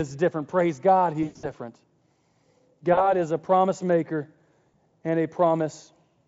different. Praise God, He is different. God is a promise maker and a promise